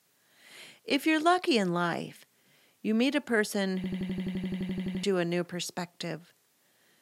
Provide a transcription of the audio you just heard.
If you're lucky in life, you meet a person you a new perspective.